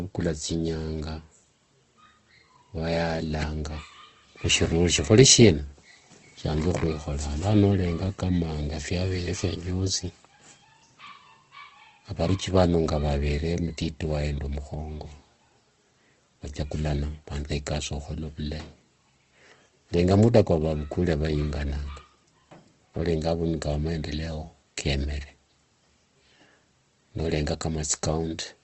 shilavukula thinyanga vayalanga hishurureo shikhole shina, shianze khwikhorekha. Nolenga ngephiavere phia juzi, avaruchi vano ngavavere mtiti nende mukhongo vachagulana, linga muda kwavavukule nivaingana, nolinga avundu ngao maendeleo kemere nolinga kama thicounty.